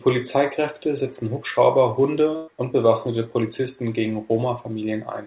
Polizeikräfte setzen Hubschrauber, Hunde und bewaffneten Polizisten gegen Roma-Familien ein.